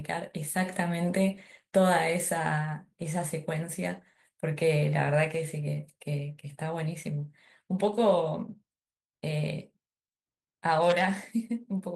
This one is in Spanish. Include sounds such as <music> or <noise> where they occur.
exactamente toda esa, esa secuencia, porque la verdad que sí que, que- que está buenísimo. Un poco, eh, ahora, <laughs> un poco